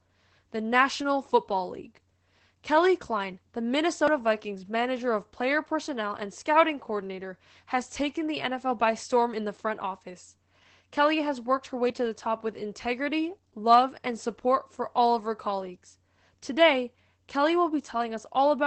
the National Football League. Kelly Klein, the Minnesota Vikings manager of player personnel and scouting coordinator, has taken the NFL by storm in the front office. Kelly has worked her way to the top with integrity, love, and support for all of her colleagues. Today, Kelly will be telling us all about